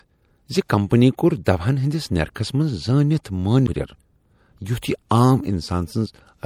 زِ کمپنی کوٚر دواہن ہٕنٛدِس نرخس منٛز زٲنتھ مٲنتھ ہُریریُتھ یہ عام انسان سنز